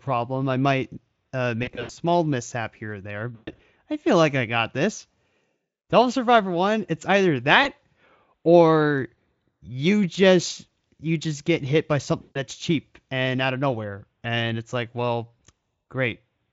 problem. I might uh, make a small mishap here or there, but I feel like I got this. Devil Survivor 1, it's either that or you just you just get hit by something that's cheap and out of nowhere and it's like, well, great.